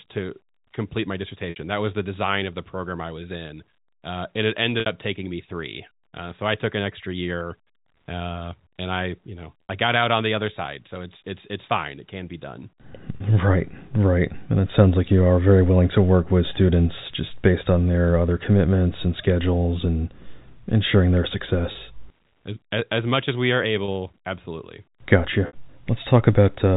to complete my dissertation that was the design of the program i was in uh, and it ended up taking me three. Uh, so I took an extra year, uh, and I, you know, I got out on the other side. So it's it's it's fine. It can be done. Right, right. And it sounds like you are very willing to work with students just based on their other commitments and schedules and ensuring their success. As as much as we are able, absolutely. Gotcha. Let's talk about uh,